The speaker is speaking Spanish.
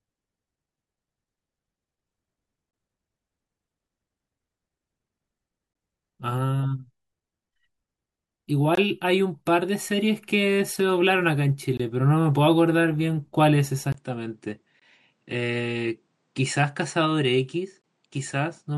a- Igual hay un par de series que se doblaron acá en Chile, pero no me puedo acordar bien cuáles exactamente. Eh, quizás Cazador X, quizás, no me